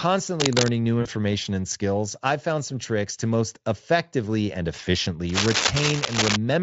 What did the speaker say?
constantly learning new information and skills, I've found some tricks to most effectively and efficiently retain and remember